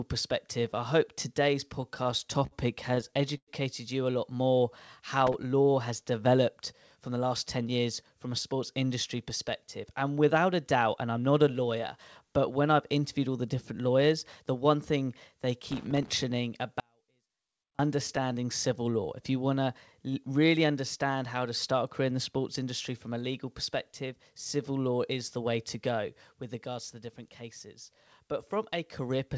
perspective. I hope today's podcast topic has educated you a lot more how law has developed from the last 10 years from a sports industry perspective. And without a doubt, and I'm not a lawyer, but when I've interviewed all the different lawyers, the one thing they keep mentioning about understanding civil law, if you want to really understand how to start a career in the sports industry from a legal perspective, civil law is the way to go with regards to the different cases. But from a career